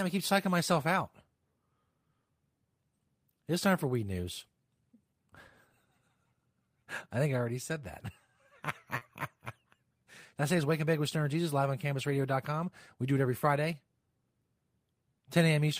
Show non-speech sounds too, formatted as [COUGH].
I keep psyching myself out. It's time for weed news. [LAUGHS] I think I already said that. [LAUGHS] That's says Wake and Bake with Stoner Jesus live on cannabisradio.com. We do it every Friday. 10 a.m.